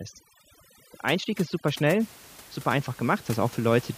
heißt, der Einstieg ist super schnell, super einfach gemacht, also auch für Leute,